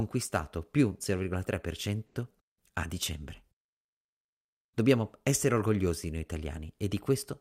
conquistato più 0,3% a dicembre. Dobbiamo essere orgogliosi noi italiani e di questo